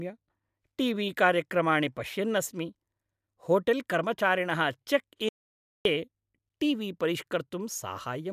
T V कार्यक्रमाणि पश्यन्नस्मि होटेल्कर्मचारिणः चेक् टी वी परिष्कर्तुं साहाय्यम्